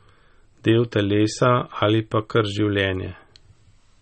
Del telesa, ali pa kar življenje!